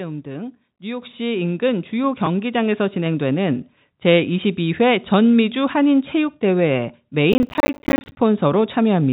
등 뉴욕시 인근 주요 경기장에서 진행되는 제22회 전미주 한인 체육대회의 메인 타이틀 스폰서로 참여합니다.